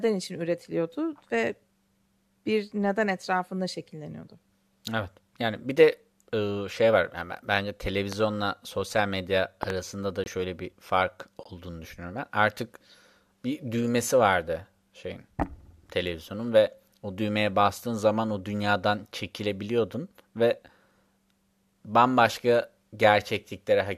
neden için üretiliyordu ve bir neden etrafında şekilleniyordu. Evet. Yani bir de e, şey var. Yani bence televizyonla sosyal medya arasında da şöyle bir fark olduğunu düşünüyorum ben. Artık bir düğmesi vardı şeyin televizyonun ve o düğmeye bastığın zaman o dünyadan çekilebiliyordun ve bambaşka gerçekliklere,